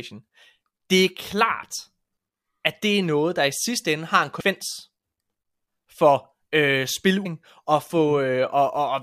det er klart, at det er noget, der i sidste ende har en konsekvens for øh, spiludvikling og få øh, og, og, og